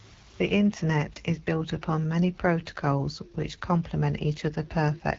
The internet is built upon many protocols which compliment each other perfectly.